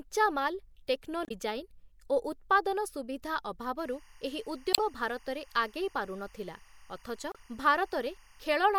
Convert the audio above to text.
କଞ୍ଚାମାଲ୍, technology, design ଓ ଉତ୍ପାଦନ ସୁବିଧା ଅଭାବରୁ ଏହି ଉଦ୍ୟୋଗ ଭାରତରେ ଆଗେଇ ପାରୁ ନଥିଲା ଅଥଚ ଭାରତରେ ଖେଳଣାର